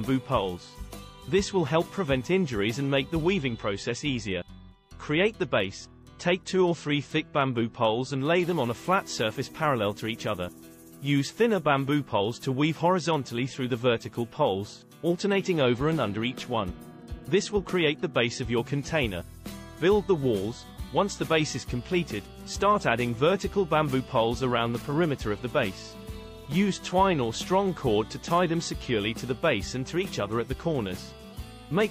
bamboo poles. This will help prevent injuries and make the weaving process easier. Create the base. Take two or three thick bamboo poles and lay them on a flat surface parallel to each other. Use thinner bamboo poles to weave horizontally through the vertical poles, alternating over and under each one. This will create the base of your container. Build the walls. Once the base is completed, start adding vertical bamboo poles around the perimeter of the base. Use twine or strong cord to tie them securely to the base and to each other at the corners. Make